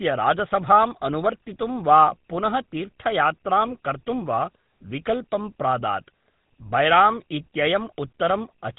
राजसभाम् अनुवर्तितुं वा पुनः तीर्थयात्रां कर्तुं वा विकल्पं प्रादात्, बैराम् इत्ययम् उत्तरम्